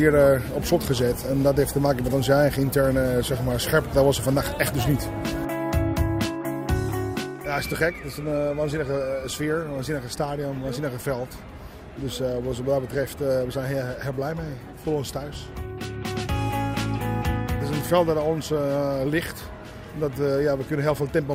eerder op slot gezet. En dat heeft te maken met onze eigen interne eh, zeg maar, scherp. Dat was er vandaag echt dus niet. Ja, is te gek. Het is een waanzinnige sfeer, een waanzinnige stadion, een waanzinnige veld. Dus wat dat betreft, we zijn heel, heel blij mee. Voor ons thuis. Veld aan ons eh, ligt. Dat, eh, ja, we kunnen heel veel tempo